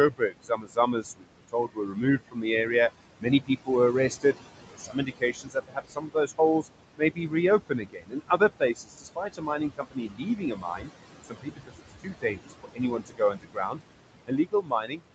Joburg, Zamas, we were told, were removed from the area. Many people were arrested. There's some indications that perhaps some of those holes may be reopened again. In other places, despite a mining company leaving a mine simply because it's too dangerous for anyone to go underground, illegal mining will